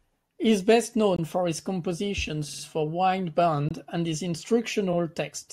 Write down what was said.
He is best known for his compositions for wind band and his instructional texts.